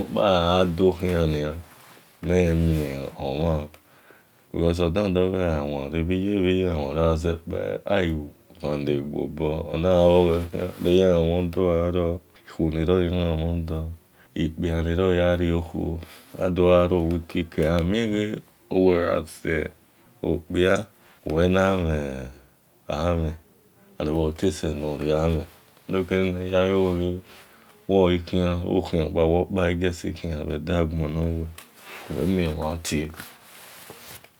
mokpa gha do khian nia ogha because ode dogha ware aghi vale gbe abor onagha luo-gho khian, ikpia ne ro okhiri-okhuo, ikwo niro okho lomhon odo, adogha rowa ikike aghamie gha uwe gha sokpian uwina mhen amhen and uwe bho tese-enoriamhe uwo ghi khian uwe okpa e just khian bhe edegbon nome